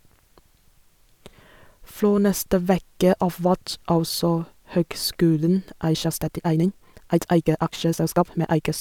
Frå neste veke av vert altså høgskulen ei sjølvstendig eining, eit eige aksjeselskap med eige